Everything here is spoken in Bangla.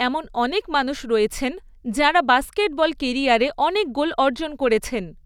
এমন অনেক মানুষ রয়েছেন যাঁরা বাস্কেটবল কেরিয়ারে অনেক গোল অর্জন করেছেন।